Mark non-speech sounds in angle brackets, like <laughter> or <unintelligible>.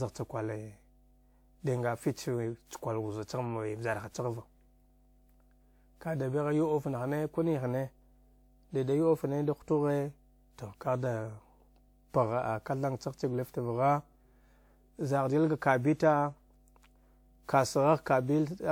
zagh cha kwali <unintelligible> cha kwai wuza chagt me vjar ha chagh va ka’ada bigh ku yu ufan tine ku nik ne dida yu ufane da hutu ghe tu kagh da pagha a kathan chagh chifta vagha zadil ga kabita kas ghagh a